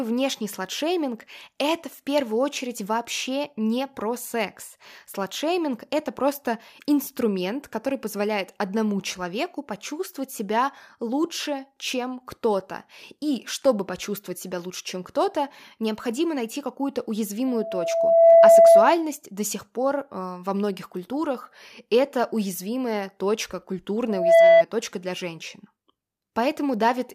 внешний сладшейминг – это в первую очередь вообще не про секс. Сладшейминг – это просто инструмент, который позволяет одному человеку почувствовать себя лучше, чем кто-то. И чтобы почувствовать себя лучше, чем кто-то, необходимо найти какую-то уязвимую точку. А сексуальность до сих пор э, во многих культурах – это уязвимая точка, культурная уязвимая точка для женщин. Поэтому давит